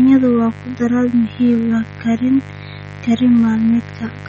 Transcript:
Yaanyada waa khudrad muhiim u ah karin maalmeedka.